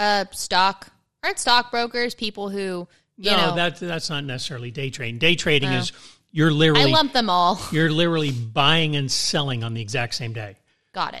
uh, stock, aren't stockbrokers people who, you no, know, that, that's not necessarily day trading. Day trading no. is you're literally, I lump them all. you're literally buying and selling on the exact same day. Got it.